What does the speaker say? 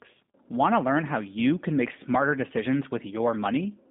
Want to learn how you can make smarter decisions with your money?